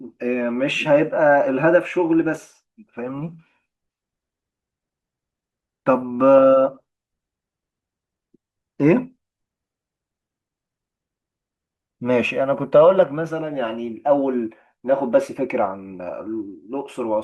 آه، مش هيبقى الهدف شغل بس فاهمني طب آه، إيه ماشي انا كنت هقول لك مثلا يعني الاول ناخد بس فكره عن الاقصر